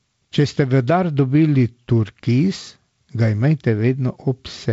Če ste v dar dobili turkiz, ga imejte vedno ob